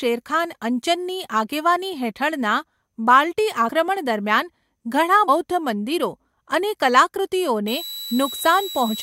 શેરખાન અંચનની આગેવાની હેઠળના બાલ્ટી આક્રમણ દરમિયાન, ઘણા બૌદ્ધ મંદિરો અને કલાકૃતિઓને નુકસાન